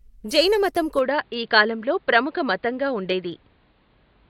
జైనమతం కూడా ఈ కాలంలో ప్రముఖ మతంగా ఉండేది.